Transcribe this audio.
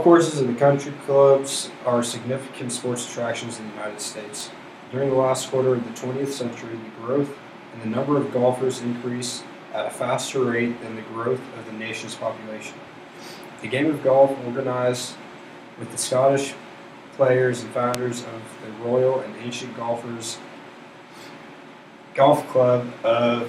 courses and the country clubs are significant sports attractions in the United States. During the last quarter of the 20th century, the growth in the number of golfers increased at a faster rate than the growth of the nation's population. The game of golf, organized with the Scottish players and founders of the Royal and Ancient Golfers golf club of uh,